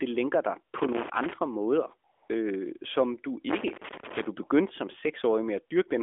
det lænker dig på nogle andre måder, øh, som du ikke, da du begyndte som seksårig med at dyrke den